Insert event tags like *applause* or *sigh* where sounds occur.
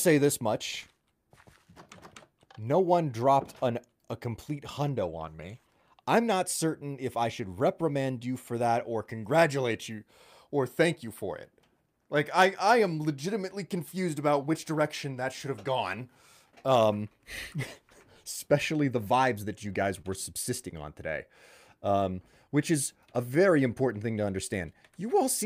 say this much. No one dropped an, a complete hundo on me. I'm not certain if I should reprimand you for that or congratulate you or thank you for it. Like I, I am legitimately confused about which direction that should have gone. Um, *laughs* especially the vibes that you guys were subsisting on today. Um, which is a very important thing to understand. You all seem